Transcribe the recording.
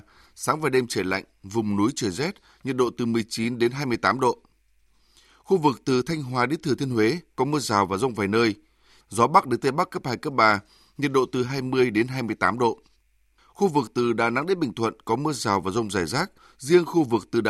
sáng và đêm trời lạnh, vùng núi trời rét, nhiệt độ từ 19 đến 28 độ. Khu vực từ Thanh Hóa đến Thừa Thiên Huế có mưa rào và rông vài nơi. Gió Bắc đến Tây Bắc cấp 2, cấp 3, nhiệt độ từ 20 đến 28 độ. Khu vực từ Đà Nẵng đến Bình Thuận có mưa rào và rông rải rác. Riêng khu vực từ Đà